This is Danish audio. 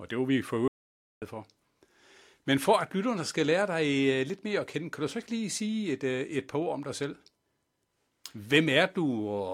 Og det var vi for øvrigt for. Men for at lytterne skal lære dig øh, lidt mere at kende, kan du så ikke lige sige et, øh, et par ord om dig selv? Hvem er du,